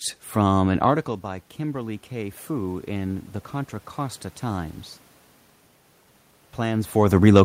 from an article by Kimberly K. Fu in the Contra Costa Times. Plans for the